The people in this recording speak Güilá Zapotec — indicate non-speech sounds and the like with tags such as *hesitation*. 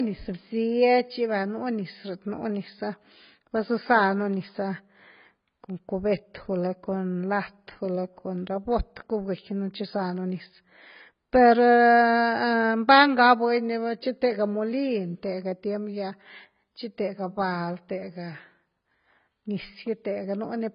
niz bsye chi va nú niz lat npu niz ah baza-zanu niz ah cun cubet, gula cun lat, gula cun bot cuibgëckynu chozanu niz per *hesitation* bmañ ga buny ni va chi tega mulin tega tiem gyah chi tega val tega niz gy tega, nuni